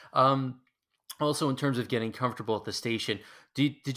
Um, also, in terms of getting comfortable at the station, did, did